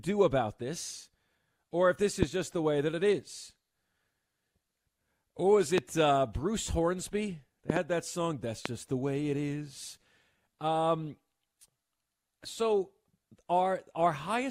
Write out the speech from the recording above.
do about this, or if this is just the way that it is. Or oh, is it uh, Bruce Hornsby they had that song, That's Just the Way It Is. Um, so, our, our highest